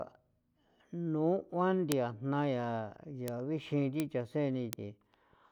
noan thia jna yaa yaa bixin thi chaseeni thi